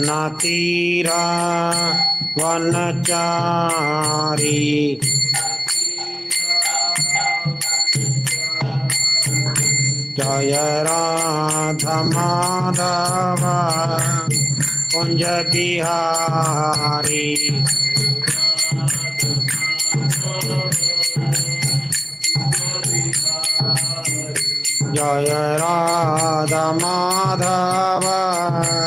Tirah one Chari Jai Radha Madhav Kunj Bihari Jai Radha Madhav